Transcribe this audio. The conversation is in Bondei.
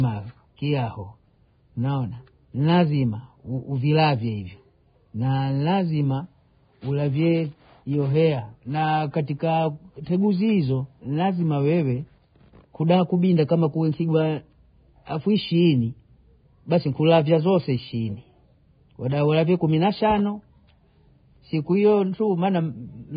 kiyaho unaona, ni lazima uvilave hivyo, na ni lazima ulavye mhea, na katika temu zizo kudaha kudinda kama kwei nkigwa afu ishini basi kulavya zose ishiini, wadau lavi kumi na shano, siku ntu maana